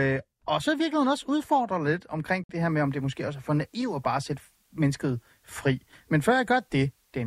øh, og så i virkeligheden også udfordre lidt omkring det her med, om det måske også er for naivt at bare sætte mennesket fri. Men før jeg gør det,